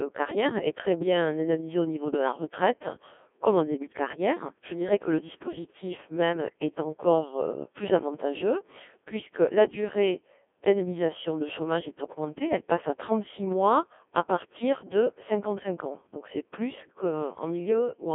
carrière est très bien indemnisé au niveau de la retraite comme en début de carrière. Je dirais que le dispositif même est encore euh, plus avantageux puisque la durée d'indemnisation de chômage est augmentée. Elle passe à 36 mois à partir de 55 ans. Donc c'est plus qu'en milieu ou en